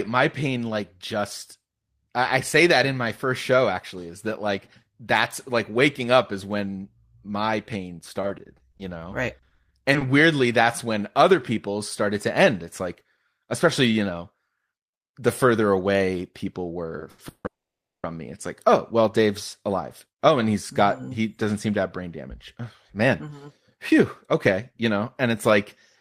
my pain like just I, I, say that in my first show actually is that like that's like waking up is when my pain started you know right and weirdly that's when other people's started to end it's like especially you know the further away people were from me it's like oh well dave's alive oh and he's got mm-hmm. he doesn't seem to have brain damage oh, man mm-hmm. phew okay you know and it's like